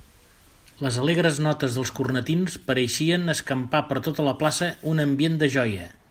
Les alegres notes dels cornetins pareixien escampar per tota la plaça un ambient de joia.